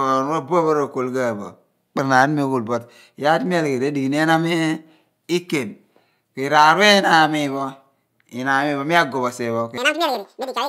ohnu abuen pho r'okol ghan bo ikparanaan iim oghol but idi mi alegheri edeghi ni ehnam ikem ku iraar